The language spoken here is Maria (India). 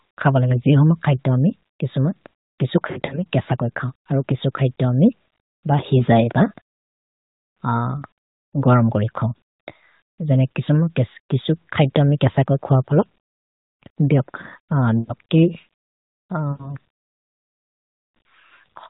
खब लग जीहोम खैतो अमि, किसुमन् किसु खैतो अमि केस कोइ खओ। अरु किसु खैतो अमि ब हिज एब गरम् गोरि खओ। जनेह् किसुम किसु खैतो अमि केस कोइ खोअ फोल। भिअक्ति